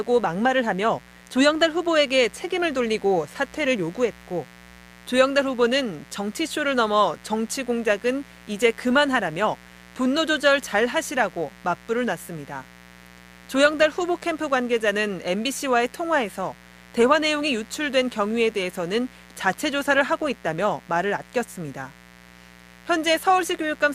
막말을 하며 조영달 후보에게 책임을 돌리고 사퇴를 요구했고 조영달 후보는 정치쇼를 넘어 정치 공작은 이제 그만하라며 분노 조절 잘 하시라고 맞불을 놨습니다. 조영달 후보 캠프 관계자는 MBC와의 통화에서 대화 내용이 유출된 경위에 대해서는 자체 조사를 하고 있다며 말을 아꼈습니다. 현재 서울시 교육감